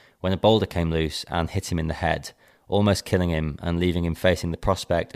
when a boulder came loose and hit him in the head, almost killing him and leaving him facing the prospect